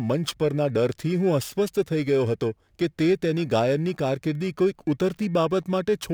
મંચ પરના ડરથી હું અસ્વસ્થ થઈ ગયો હતો કે તે તેની ગાયનની કારકિર્દી કોઈક ઉતરતી બાબત માટે